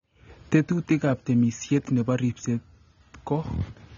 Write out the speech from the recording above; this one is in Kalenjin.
Tetutikab temisiet nebo ripset ko: